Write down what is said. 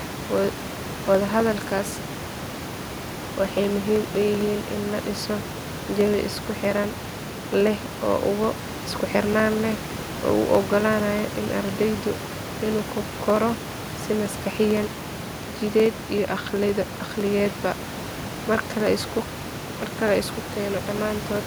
Wadahadalladaas waxay muhiim u yihiin in la dhiso jawi isku xirnaan leh oo u oggolaanaya ardayga inuu ku koro si maskaxiyan, jidheed iyo akhlaaqeedba ah.